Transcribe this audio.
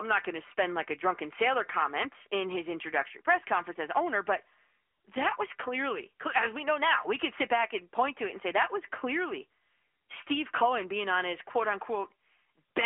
I'm not going to spend like a drunken sailor comment in his introductory press conference as owner, but that was clearly, as we know now, we could sit back and point to it and say that was clearly Steve Cohen being on his quote unquote